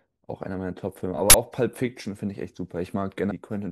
auch einer meiner Top-Filme. Aber auch Pulp Fiction finde ich echt super. Ich mag generell die Quentin